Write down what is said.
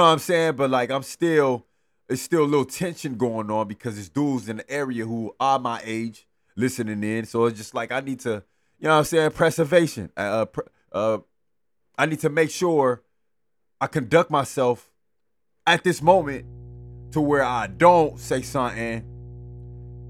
what I'm saying? But like I'm still it's still a little tension going on because it's dudes in the area who are my age listening in. So it's just like I need to, you know what I'm saying, preservation. Uh, uh, uh I need to make sure I conduct myself at this moment to where I don't say something